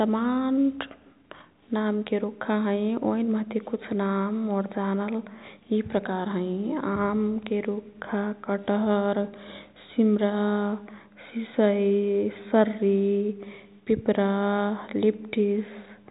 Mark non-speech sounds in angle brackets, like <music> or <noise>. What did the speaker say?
तमान <noise> नामके रुख्खा हैं। ओईन मह्ती कुछ नाम मोर् जानल यी प्रकार हैं। आमके रुख्खा, कटहर, सिम्रा, सिसई, सर्री, पिपरा, लिप्टिस्,